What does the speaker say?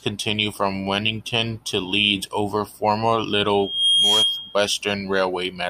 continue from Wennington to Leeds over former "little" North Western Railway